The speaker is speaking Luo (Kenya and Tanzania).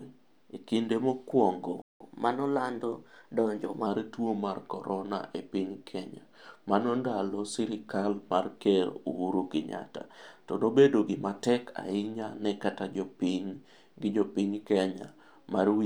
e kinde mokwongo manolando donjo mar tuo mar Korona e piny Kenya. Mano ndalo sirkal mar Ker Uhuru Kenyatta. To nobedo gimatek ahinya ne kata jopiny gi jopiny Kenya mar